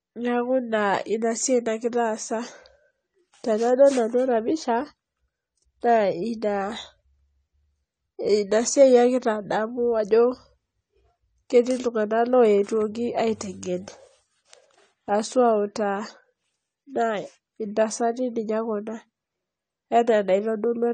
niaku ina inasiai nagira aasa . Tenadol nanu enapisha naa inasiai agira adamu ashu ketii iltunganak loetuoki aitengen ashu autaa naa intasati ninye kuna enaa enaitodolu